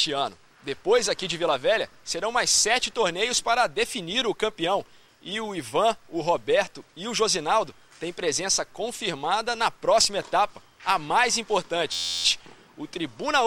ano. Depois, aqui de Vila Velha, serão mais sete torneios para definir o campeão. E o Ivan, o Roberto e o Josinaldo têm presença confirmada na próxima etapa, a mais importante, o Tribuna